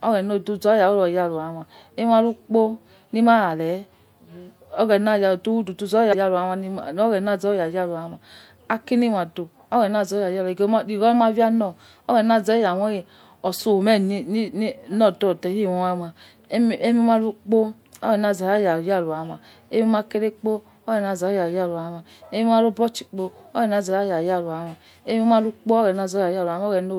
oghena odu zora ruror yaro ama emarukpo nimarara oghena ya odududu zor ya yaror ama ni ma oghena zor ya yaro ama aki ni ma dor oghena zor ya yaro irighor ni ma via nor oghena zeya moi osomeh ni ni nor dorda eri moi ama emi emi ma rukpo oghena zera ya yaro yama emi ma kerekpo oghena zoya yaro ama emi ma ro obo chi kpo oghena zera ya yaro ama emi ma rukpo oghena zerayayaro ama oghena